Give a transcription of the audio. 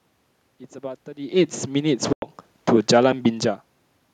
it's about thirty eights minutes' walk to Jalan Binja